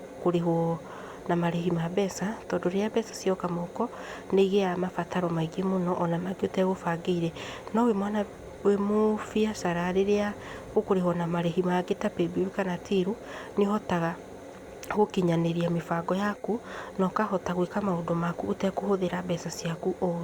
kũrĩhwo na marĩhi ma mbeca, tondũ rĩrĩa mbeca cioka moko, nĩ igĩaga mabataro maingĩ mũno, ona mangĩ ũtegũbangĩire, no wimwa, wĩ mũbĩacara rĩrĩa ũkũrĩhwo na marĩhi maingĩ ta Paybill, kana Till, nĩũhotaga gũkinyanĩria mĩbango yaku, nokahota gwĩka maũndũ maku ũtekũhũthĩra mbeca ciaku ũru.